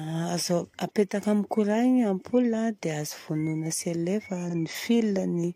Apetaka amin'ny courant gny ampola a, dia azo vonina sy alefa a, ny fil-ny,